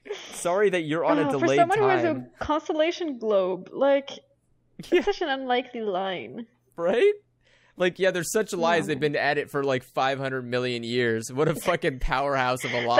Sorry that you're on oh, a delayed for someone time. who has a constellation globe, like Yeah. such an unlikely line. Right? Like, yeah, there's such lies. They've been at it for like 500 million years. What a fucking powerhouse of a lie.